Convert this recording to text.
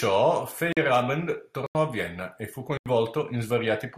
ciò Feyerabend tornò a Vienna e fu coinvolto in svariati